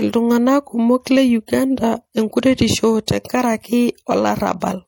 iltung'anak kumok le Uganda ekuretisho tekaraki olarabal